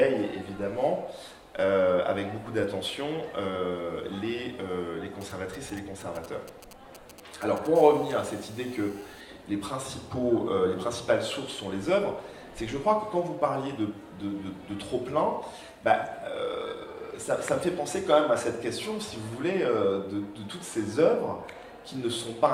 veillent évidemment, euh, avec beaucoup d'attention, euh, les, euh, les, conservatrices et les conservateurs. Alors pour en revenir à cette idée que les, principaux, les principales sources sont les œuvres, c'est que je crois que quand vous parliez de, trop plein, bah, ça, ça, me fait penser quand même à cette question, si vous voulez, de, toutes ces œuvres qui ne sont pas